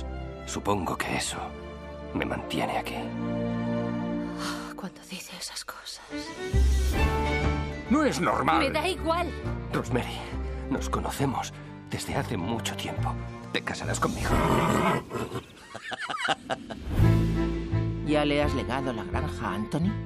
Supongo que eso me mantiene aquí. Ah, cuando dice esas cosas. No es normal. Me da igual. Rosemary, nos conocemos desde hace mucho tiempo. Te casarás conmigo. ¿Ya le has legado la granja a Anthony?